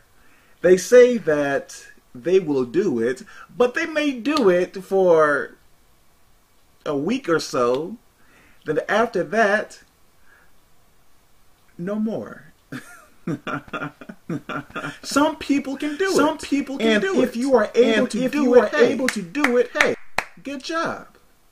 they say that they will do it, but they may do it for a week or so. Then after that, no more. Some people can do it. And if you are able to do it, hey, good job.